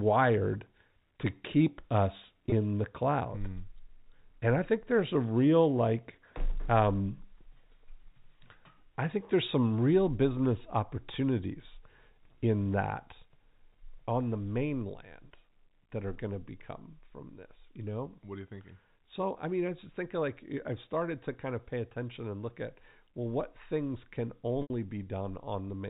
wired to keep us in the cloud. Mm. And I think there's a real like, um, I think there's some real business opportunities in that on the mainland that are going to become from this, you know? What are you thinking? So, I mean, I just just thinking like I've started to kind of pay attention and look at, well, what things can only be done on the